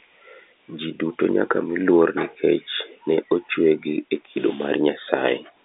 Ji duto nyaka mi luor nikech ne ochue gi e kido mar Nyasaye.